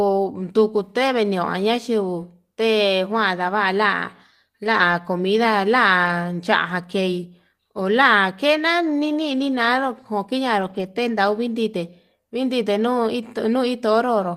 ndoku teveñoin ñaxhingua te'e ndavada la comida la key ola kena'a, nini nanró ko kiñande tendau vindite vidite nuu nui to'o nroro